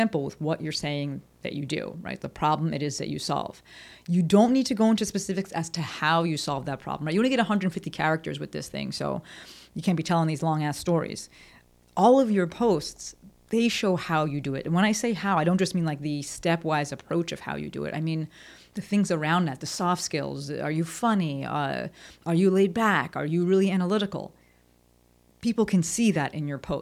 simple with what you're saying that you do, right? The problem it is that you solve. You don't need to go into specifics as to how you solve that problem, right? You only get 150 characters with this thing, so you can't be telling these long ass stories. All of your posts, they show how you do it. And when I say how, I don't just mean like the stepwise approach of how you do it. I mean the things around that, the soft skills. Are you funny? Uh, are you laid back? Are you really analytical? People can see that in your posts,